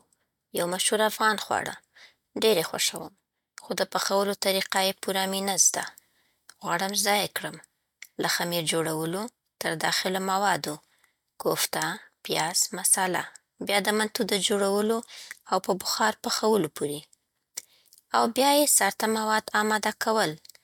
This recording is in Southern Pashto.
یو مشهور افغان خواړه ډېر خوښوم، خو د پخولو طریقه یې پوره می نه زده. غواړم زده یې کړم، له خمیر جوړولو، تر داخله موادو کوفته، پیاز، مصاله، بیا د منتو د جوړولو او په بخار پخولو پورې. او بیایی سرته مواد آماده کول.